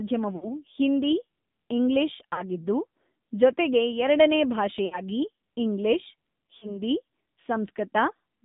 ಮಾಧ್ಯಮವು ಹಿಂದಿ/ಇಂಗ್ಲಿಷ್ ಆಗಿದ್ದು, ಜೊತೆಗೆ ಎರಡನೇ ಭಾಷೆಯಾಗಿ ಇಂಗ್ಲಿಷ್/ಹಿಂದಿ/ಸಂಸ್ಕೃತ/ಬಂಗಾಳಿ/ಒಡಿಯಾ